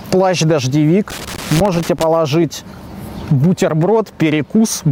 плащ-дождевик, можете положить бутерброд, перекус,